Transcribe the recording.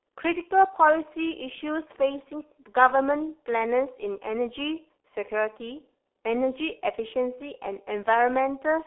critical policy issues facing government planners in energy security energy efficiency and environmental